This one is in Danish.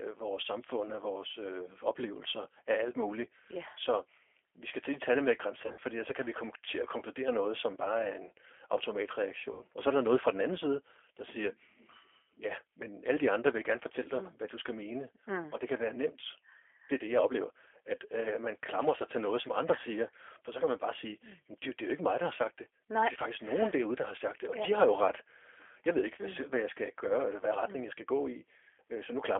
vores samfund, vores øh, oplevelser af alt muligt. Ja. Så vi skal til at tage det med et grænsalt, fordi så kan vi komme til at konkludere noget, som bare er en automatreaktion. Og så er der noget fra den anden side, der siger, ja, men alle de andre vil gerne fortælle dig, mm. hvad du skal mene, mm. og det kan være nemt. Det er det, jeg oplever, at øh, man klamrer sig til noget, som andre siger, for så kan man bare sige, mm. det, det er jo ikke mig, der har sagt det. Nej. Det er faktisk nogen derude, der har sagt det, og ja. de har jo ret. Jeg ved ikke hvad, mm. selv, hvad jeg skal gøre, eller hvad mm. retning jeg skal gå i. Øh, så nu klamrer